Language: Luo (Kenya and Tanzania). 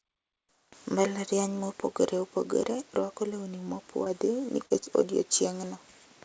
Mbalariany mopogore opogore rwako lewni mopuodhi nikech odiechieng`no.